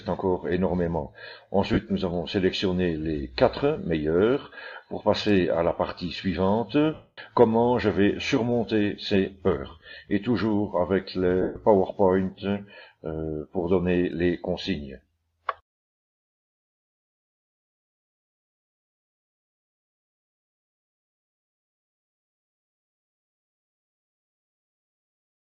encore énormément. Ensuite, nous avons sélectionné les 4 meilleurs, pour passer à la partie suivante, comment je vais surmonter ces peurs. Et toujours avec le PowerPoint euh, pour donner les consignes.